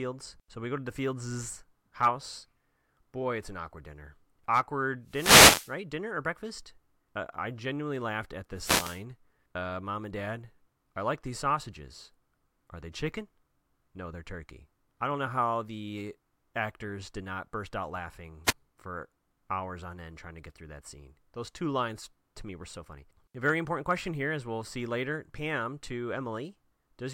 Fields. So we go to the Fields' house. Boy, it's an awkward dinner. Awkward dinner, right? Dinner or breakfast? Uh, I genuinely laughed at this line. Uh, Mom and Dad, I like these sausages. Are they chicken? No, they're turkey. I don't know how the actors did not burst out laughing for hours on end trying to get through that scene. Those two lines to me were so funny. A very important question here, as we'll see later, Pam to Emily Does